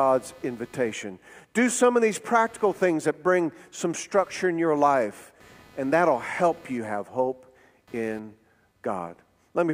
God's invitation. Do some of these practical things that bring some structure in your life, and that'll help you have hope in God. Let me